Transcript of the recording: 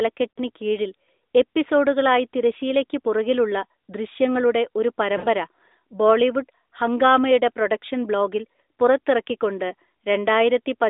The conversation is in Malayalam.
തലക്കെട്ടിന് കീഴിൽ എപ്പിസോഡുകളായി തിരശ്ശീലയ്ക്കുപുറകിലുള്ള ദൃശ്യങ്ങളുടെ ഒരു പരമ്പര ബോളിവുഡ് ഹംഗാമായുടെ പ്രൊഡക്ഷൻ ബ്ലോഗിൽ പുറത്തിറക്കിക്കൊണ്ട് രണ്ടായിരത്തിപതിമൂന്ന്